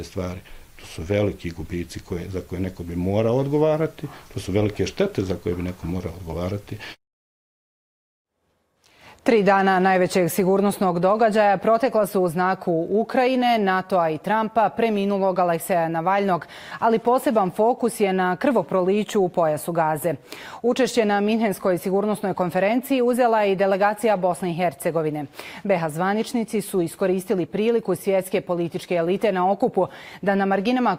stvari. To su veliki gubici koje, za koje neko bi morao odgovarati, to su velike štete za koje bi neko morao odgovarati. Tri dana najvećeg sigurnosnog događaja protekla su u znaku Ukrajine, NATO-a i Trumpa, preminulog Alekseja Navalnog, ali poseban fokus je na krvoproliću u pojasu Gaze. Učešće na Minhenskoj sigurnosnoj konferenciji uzela je i delegacija Bosne i Hercegovine. BH zvaničnici su iskoristili priliku svjetske političke elite na okupu da na marginama